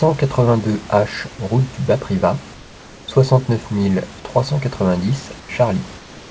cent quatre-vingt-deux H route du Bas Privas, soixante-neuf mille trois cent quatre-vingt-dix Charly